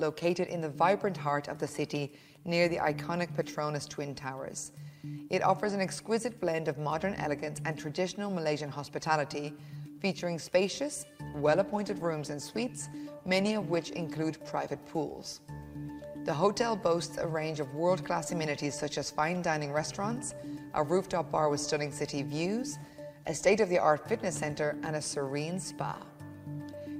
located in the vibrant heart of the city near the iconic Petronas Twin Towers. It offers an exquisite blend of modern elegance and traditional Malaysian hospitality, featuring spacious, well-appointed rooms and suites, many of which include private pools. The hotel boasts a range of world-class amenities such as fine dining restaurants, a rooftop bar with stunning city views, a state-of-the-art fitness center and a serene spa.